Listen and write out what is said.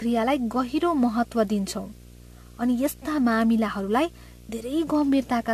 प्रतिक्रियालाई गहिरो महत्त्व दिन्छौँ अनि यस्ता मामिलाहरूलाई धेरै गम्भीरताका